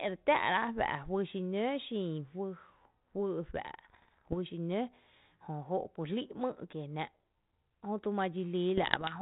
re tⱥⱥ’ rá’ juⱥ’ juý xi nǿǿ xin juý e juⱥ’ juý xi nǿǿ jö jóo’ ku jlí’ ‘myy’ kiee jnaá’ jötu madxi lii la’ bájö,